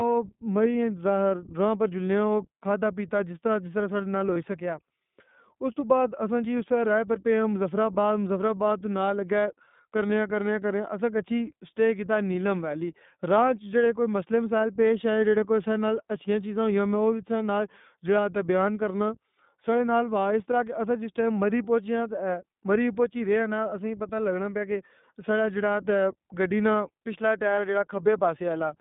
او مری نی راں اوپر جلنے آں او کھادا پیتا جس طرح جس طرح ساڑھے نال ہوئی سکیا اس تو بعد اساں جی اسے رائے اوپر پیاں مظفراباد، مظفراباد تو نال اگے کرنے آ کر نے آ کر نے آ اساں گچھی سٹے کیتا نیلم ویلی راہ اچ جیڑے کوئی مسئلے مسائل پیش آئے ریڑیں کوئی اسی نال اچھیاں چیزاں ہوئی یا ں میں وی تسیں نال جڑا تے بیان کرنا ساڑھے نال وا اس طرح کے اسان جس ٹیم مری پہنچیاں تے مری پہنچی رے نال اسیں پتہ لگنا پہ آ ک سارا جیڑا کہ گڈی نا پچھلا ٹیر جڑا کھبے پاسے آلا۔